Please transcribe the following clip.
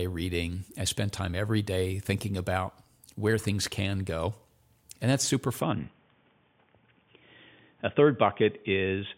reading. I spend time every day thinking about where things can go. And that's super fun. A third bucket is